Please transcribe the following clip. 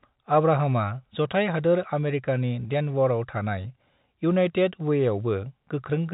अब्राहमा जथाय हादोर आमेरिकानि डेनवरआव थानाय यूनाइटेड वेआवबो गोख्रों